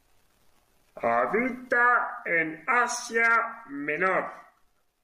Habita en Asia Menor.